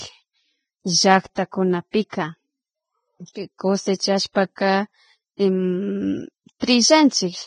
llaktakunapika. Cosechashpaka trillanchik